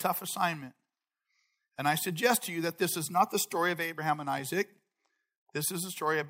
tough assignment. And I suggest to you that this is not the story of Abraham and Isaac. This is a story